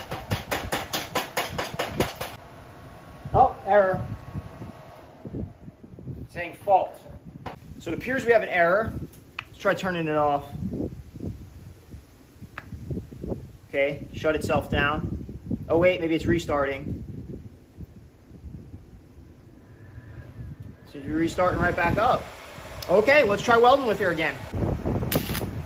appears we have an error. Let's try turning it off. Okay, shut itself down. Oh wait, maybe it's restarting. So you're restarting right back up. Okay, let's try welding with here again.